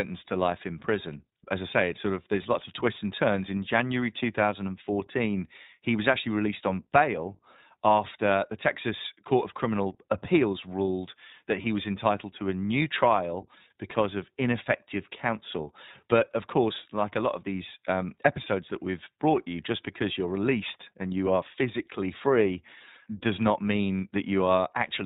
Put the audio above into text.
sentenced to life in prison. As I say, it's sort of there's lots of twists and turns. In January 2014, he was actually released on bail, after the Texas Court of Criminal Appeals ruled that he was entitled to a new trial because of ineffective counsel. But of course, like a lot of these um, episodes that we've brought you, just because you're released and you are physically free does not mean that you are actually